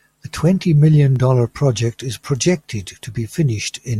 The twenty million dollar project is projected to be finished in